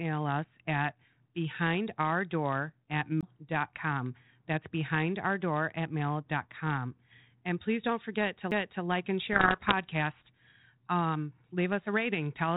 us at behindourdoor at mail.com. That's behindourdoor at mail.com. And please don't forget to like and share our podcast. Um, leave us a rating. Tell